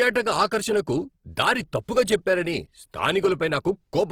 పర్యాటక ఆకర్షణకు దారి తప్పుగా చెప్పారని స్థానికులపై నాకు కోపం